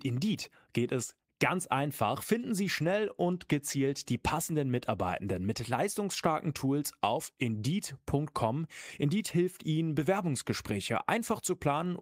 Indeed geht es Ganz einfach, finden Sie schnell und gezielt die passenden Mitarbeitenden mit leistungsstarken Tools auf Indeed.com. Indeed hilft Ihnen, Bewerbungsgespräche einfach zu planen